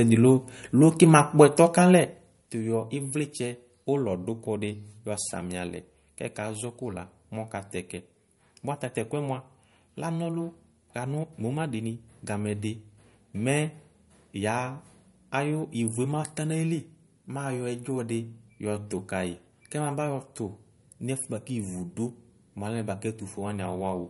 alo qui ma kpɔ etɔ kale yoyadu ivitse ulɔduku di yɔ sami ale bua tatu ɛku mua iti la du ayɛtu ayu ivu mata nu ayili kemaba yɔ ɛdʒɔ di yɔ tu kayi nefu bua ku ivu du malene bua ku ɛtufuwa awawu.